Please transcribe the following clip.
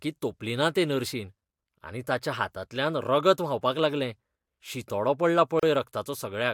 तोंपलीना ते नर्शीन, आनी ताच्या हातांतल्यान रगत व्हांवपाक लागलें, शिंतोडो पडला पळय रगताचो सगळ्याक!